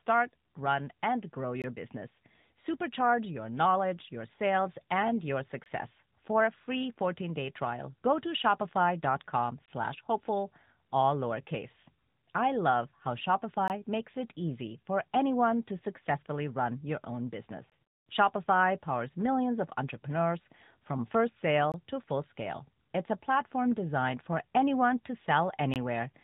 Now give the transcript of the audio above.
start, run, and grow your business. Supercharge your knowledge, your sales, and your success. For a free 14 day trial, go to shopify.com slash hopeful, all lowercase. I love how Shopify makes it easy for anyone to successfully run your own business. Shopify powers millions of entrepreneurs from first sale to full scale. It's a platform designed for anyone to sell anywhere,